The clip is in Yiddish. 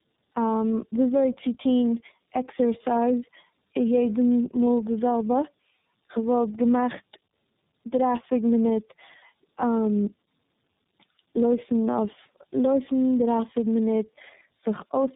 וויזוי צו טוהן עקסערסייז, און יעדע מאל די זעלבע. כ'וואלט געמאכט דרייסיג מונוט לויפן אויף- לויפן דרייסיג מונוט, זיך